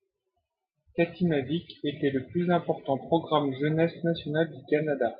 Katimavik était le plus important programme jeunesse national du Canada.